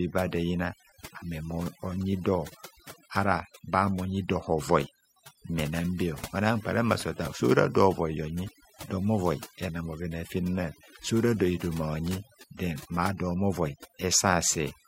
ba do eyina ame monyidor ara ba me onyidor hovoi mmenambe kpara awe ase ofar, so ra dor hovoi onyi dor homovoi enan bhovena afenana, so ra do etoma onyi den ma do homovoi esase